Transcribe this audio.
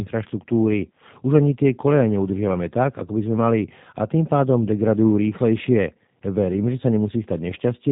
infraštruktúry. Už ani tie koleje neudržiavame tak, ako by sme mali a tým pádom degradujú rýchlejšie. Verím, že sa nemusí stať nešťastie,